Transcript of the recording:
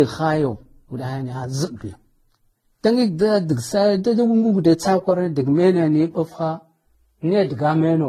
hayo uɗale niha zaɗ bi dangi ge dag sahe dada gude tsa kura dag mena niya ɓaf ha niya dga